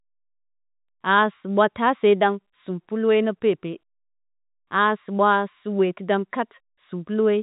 a haa suɓwa dam, sunpuluwe nǝ pepe. a haa suɓwa suɓweetɨ dam kat, sunpuluwe